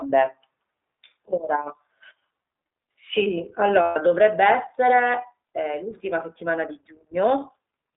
grande. Ora, sì, allora dovrebbe essere eh, l'ultima settimana di giugno,